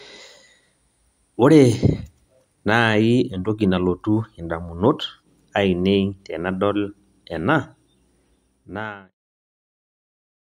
Ore nai entoki nalotu indamunot ainei tenadol ena naa elotu osokoni